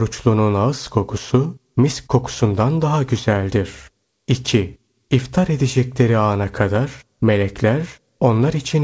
Oruçlunun ağız kokusu mis kokusundan daha güzeldir. 2. İftar edecekleri ana kadar melekler onlar için